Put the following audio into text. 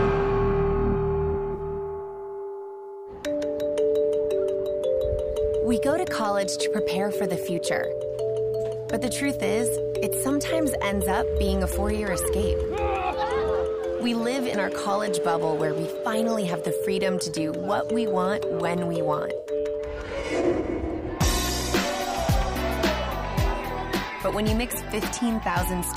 We go to college to prepare for the future. But the truth is, it sometimes ends up being a four-year escape. We live in our college bubble where we finally have the freedom to do what we want when we want. But when you mix 15,000